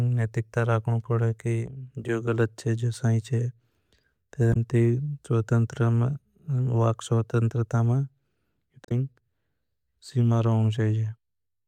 नेतिक्ता। राखनो फ़ड़े कि जो गलत है जो साही है तेरें ते वाग। स्वाधतान्तरता मा इतरें सीमा राखनो चाहिए।